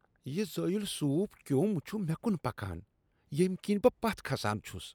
یہ زٲوِیوٚل سوپ كیوٚم چُھ مےٚ کُن پکان ییمہِ كِنۍ بہٕ پتھ كھسان چُھس ۔